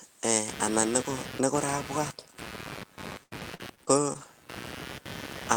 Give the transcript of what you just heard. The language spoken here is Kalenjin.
anan nekorabwat ko Amin